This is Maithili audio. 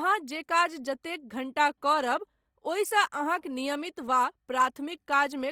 अहाँ जे काज जतेक घण्टा करब, ओहिसँ अहाँक नियमित वा प्राथमिक काजमे